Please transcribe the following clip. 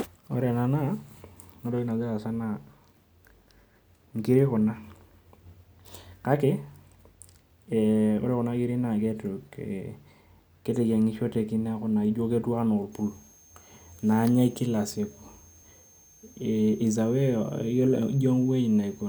Ore ena naa nkirik kuna, kake ee ore kuna kirik na keteyiongishoreki neaku ketiu anaa orpul, nanyae kila siku, ijo ewoi